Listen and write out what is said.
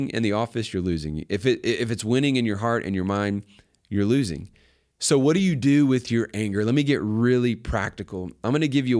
in the office, you're losing. If it if it's winning in your heart and your mind, you're losing. So, what do you do with your anger? Let me get really practical. I'm going to give you